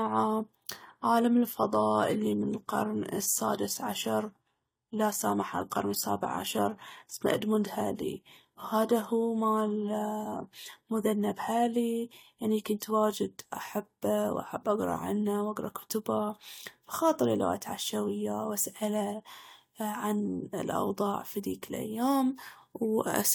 مع عالم الفضاء اللي من القرن السادس عشر، لا مسامحة، القرن السابع عشر، اسمه إدموند هالي. هاذا مال ال- مذنب هالي. أني كنت واجد احبه واحب اقرا عنه واحب كتبه، وخاطري لو اتعشى وياه وأسأله عن الأوضاع في ذيك الأيام، وأسأله